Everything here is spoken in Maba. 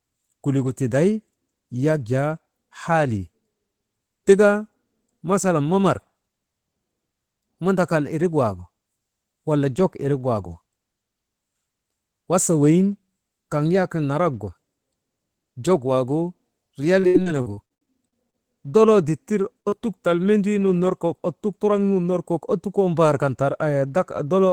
kuligo tiday yak jaa haalii tika masalan mamar mandakal irik waagu wala jok irik waagu wasa weyiŋ kaŋ yak narak gu jok waagu riyalii nenegu doloo dittir ottuk tal mendrii nun ner kok ottuk turaŋ nun ner kok, ottukoo mbar «hesitation»